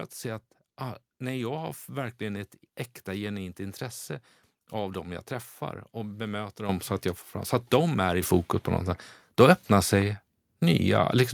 se att ah, nej, jag har verkligen ett äkta genuint intresse av dem jag träffar och bemöter dem så att, jag så att de är i fokus på något. Då öppnar sig nya, liksom